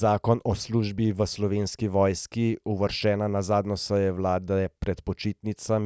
zakon o službi v Slovenski vojski uvrščena na zadnjo sejo vlade pred počitnicami,